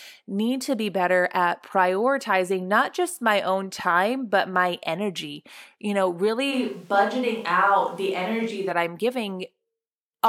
need to be better at prioritizing not just my own time, but my energy. You know, really budgeting out the energy that I'm giving